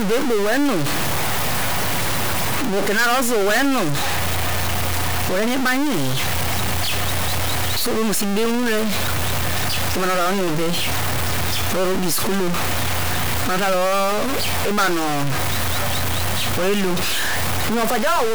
tu a gbe kpo wheno bo oke aro tu be kpo whe no bo oke no aro ze owhe no we re rie kpaye he so we mosi kpo ewure evao ogbe no aro rie obe wo ro ro kpe isukulu epano aro o epano were lu oyoofa jo we